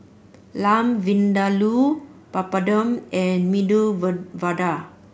Lamb Vindaloo Papadum and Medu Vada